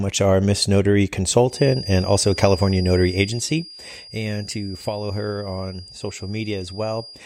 which are Miss Notary Consultant and also California Notary Agency, and to follow her on social media as well.